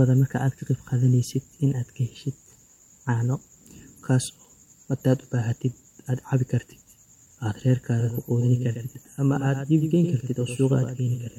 badan marka aad ka qeyb qadaneysid in aad ka heshid caano kaaso hadaad bahatid aad cabi kartid, aad rerkaada ku quudin kartid ama aad iib geyn kartid oo suuqa aad geyni kartid